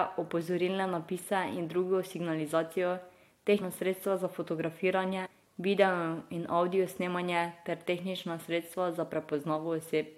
opozorilne napise in drugo signalizacijo, tehnična sredstva za fotografiranje, video in avdio snemanje ter tehnična sredstva za prepoznavo oseb